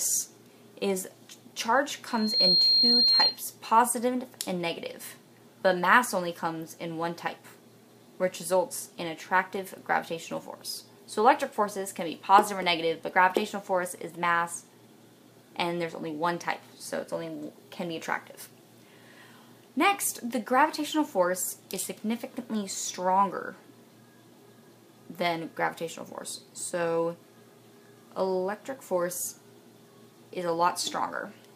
this is charge comes in two types, positive and negative, but mass only comes in one type, which results in attractive gravitational force. So electric forces can be positive or negative, but gravitational force is mass and there's only one type, so it's only can be attractive. Next, the gravitational force is significantly stronger than gravitational force. So electric force is a lot stronger.